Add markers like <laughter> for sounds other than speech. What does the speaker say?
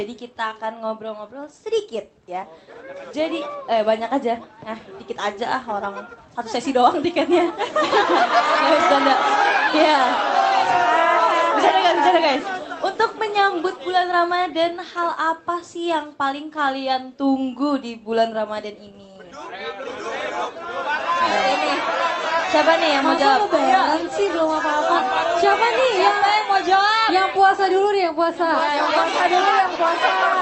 jadi kita akan ngobrol-ngobrol sedikit ya. Jadi eh banyak aja. Nah, dikit aja ah orang satu sesi doang tiketnya. <laughs> guys, bercanda. Iya. Bercanda guys, bercanda guys. Untuk menyambut bulan Ramadan, hal apa sih yang paling kalian tunggu di bulan Ramadan ini? Nah, ini Siapa nih yang mau jawab? lebaran sih belum apa-apa. Siapa nih yang, yang mau jawab? Yang puasa dulu nih yang puasa. Yang puasa dulu yang puasa.